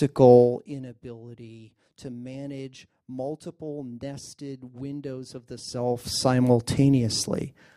practical inability to manage multiple nested windows of the self simultaneously.